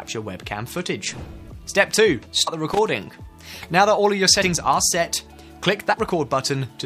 capture webcam footage. Step 2. Start the recording. Now that all of your settings are set, click that record button to